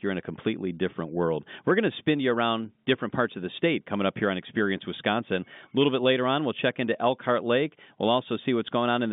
you're in a completely different world. We're going to spin you around different parts of the state coming up here on Experience Wisconsin. A little bit later on, we'll check into Elkhart Lake. We'll also see what's going on in